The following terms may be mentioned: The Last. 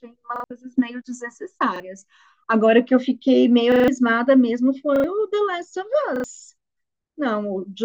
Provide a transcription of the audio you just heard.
umas coisas meio desnecessárias. Agora que eu fiquei meio abismada mesmo foi o The Last mas, não, o